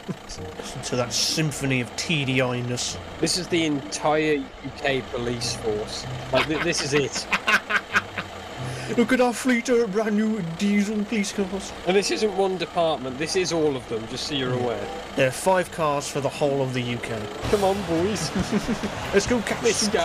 Listen to that symphony of TDI-ness. This is the entire UK police force. Like, th this is it. Look at our fleet of brand new diesel police cars. And this isn't one department, this is all of them, just so you're aware. There are five cars for the whole of the UK. Come on, boys. Let's go catch Let's some go.